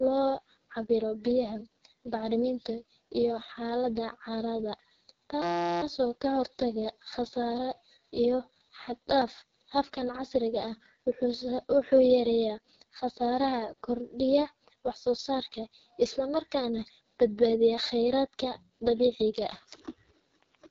darka labadaas tiknoolajiyad waxay horseedaan beero wax-soo-saar badan leh, waqti iyo kharash badanna la